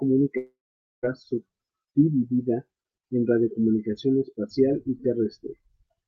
radiocomunicación subdividida en radiocomunicación espacial y terrestre.